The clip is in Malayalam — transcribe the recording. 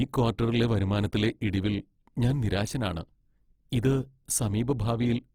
ക്വാർട്ടറിലെ വരുമാനത്തിലെ ഇടിവിൽ ഞാൻ നിരാശനാണ്, ഇത് സമീപഭാവിയിൽ